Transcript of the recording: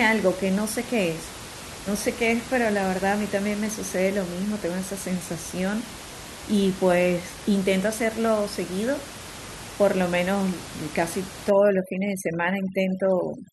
algo que no sé qué es. No sé qué es, pero la verdad a mí también me sucede lo mismo, tengo esa sensación y pues intento hacerlo seguido por lo menos casi todos los fines de semana intento,